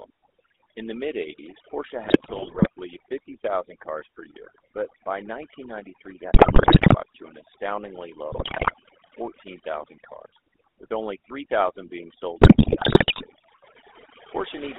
In the mid 80s, Porsche had sold roughly 50,000 cars per year, but by 1993, that number had dropped to an astoundingly low 14,000 cars, with only 3,000 being sold in the United States. Porsche needed